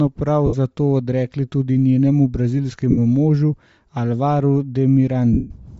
prav zato odrekli tudi njenemu brazilskemu možu Alvaru de Mirandi.